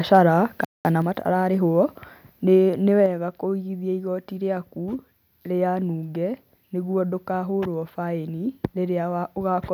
biacara kana matararĩhwo, nĩ wega kũigithia igooti rĩaku rĩa nunge nĩguo ndũkahũrwo baini rĩrĩa ũgakũrwo